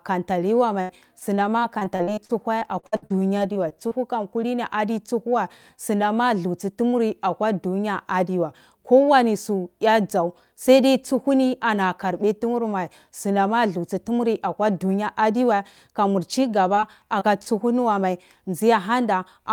kantu alai tsihu mai sunam a konta li tsuhu akwa dunye adiya wai kulini sunam aludsi tumuri atwa dunya adiwai kowani su ya ajau ya tsuhuni ana karbe tumur mai akwa dunya adi wai kamur cigaba ata tsuhuni mai dji akwandi